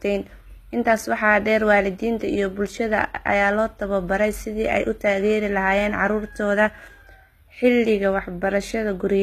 Intaa waxaa dheer waalidiinta iyo bulshada ayaa loo tababaray sidii ay u taageeri lahaayeen carruurtooda xilliga waxbarashada guryaha.